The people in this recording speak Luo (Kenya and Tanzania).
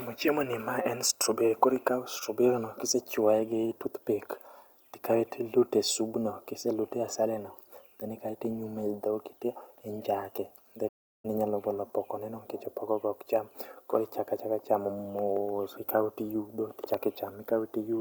chiemomni mae en strawberry, koro ikawo strawberry no to ichuoye gi tooth pick, kae to iluto e supno kiselute e asali no kae to ikawe to iluthe e dhogi to injake then inyalo golo opokoneno nikech opoko ne no ok cham koro ichako achaka chamo mos, ikawo to iyudho to ichako ichamo, ikawo to iyudho